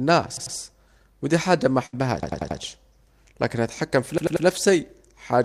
الناس، ودي حاجة محبهاش، لكن اتحكم في نفسي، حاجة